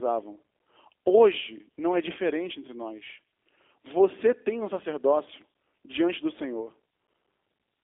realizavam. Hoje, não é diferente entre nós. Você tem um sacerdócio diante do Senhor.